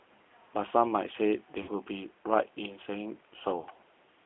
but some might say they would be right in saying so